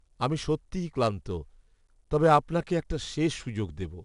আমি সত্যি ক্লান্ত, তবে আপনাকে একটা শেষ সুযোগ দেব।